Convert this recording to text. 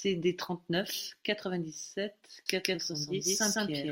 Cdtrente-neuf, quatre-vingt-dix-sept, quatre cent dix Saint-Pierre